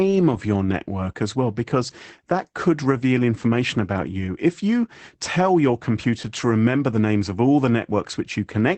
of your network as well, because that could reveal information about you. If you tell your computer to remember the names of all the networks which you connect